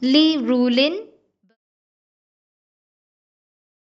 Li Rulin Bernice Wong and Lim Biow